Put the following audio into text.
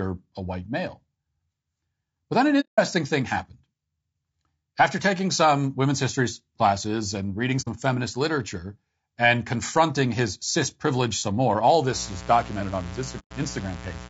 you're a white male. But then an interesting thing happened. After taking some women's history classes and reading some feminist literature and confronting his cis privilege some more, all this is documented on his Instagram, Instagram page.